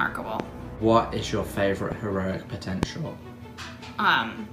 Unremarkable. What is your favorite heroic potential? Um,